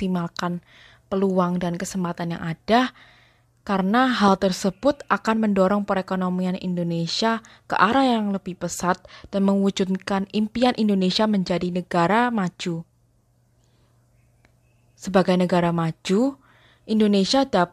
memaksimalkan peluang dan kesempatan yang ada karena hal tersebut akan mendorong perekonomian Indonesia ke arah yang lebih pesat dan mewujudkan impian Indonesia menjadi negara maju. Sebagai negara maju, Indonesia dapat